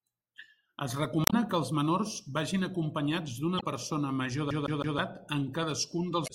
Es recomana que els menors vagin acompanyats d'una persona major d'edat en cadascun dels viatges.